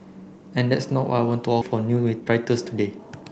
and that's no what I want to offer for new today